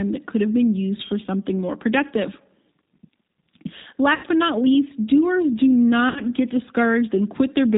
that could have been used for something more productive. Last but not least, doers do not get discouraged and quit their